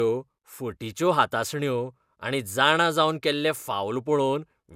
फटिच्यो हातासण्यो आनी जाणा जावन केल्ले फाऊल पळोवन